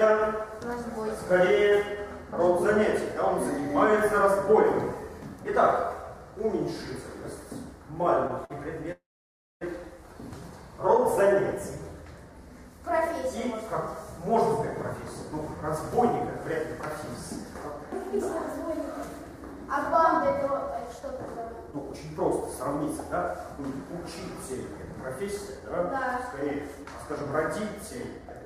это Разбойник. скорее род занятий, да, он занимается разбойником. Итак, уменьшительность, маленький предмет, род занятий. Профессия. И, как, может быть профессия, но ну, разбойника вряд ли профессия. Профессия. А банда это э, что такое? Ну, очень просто сравниться, да? Учитель – это профессия, да? Да. Скорее, а скажем, родитель – это